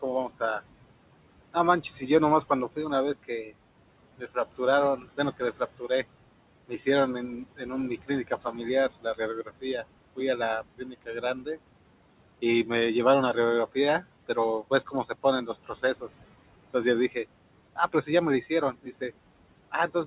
Cómo vamos a Ah, manches, y yo nomás cuando fui una vez que me fracturaron, bueno, que me fracturé, me hicieron en, en un- mi clínica familiar la radiografía. Fui a la clínica grande y me llevaron a radiografía, pero ves cómo se ponen los procesos. Entonces yo dije, ah, pero si ya me lo hicieron. Dice, ah, entonces vamos